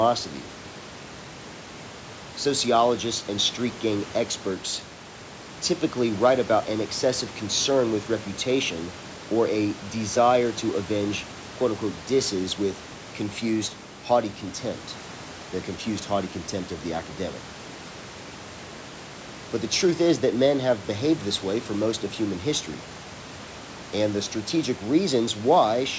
animosity. Sociologists and street gang experts typically write about an excessive concern with reputation or a desire to avenge quote unquote disses with confused haughty contempt, the confused haughty contempt of the academic. But the truth is that men have behaved this way for most of human history. And the strategic reasons why should